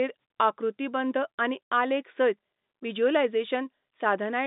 आकृतीबंध आनी आलेख सयत व्हिज्युअलायझेशन साधनांय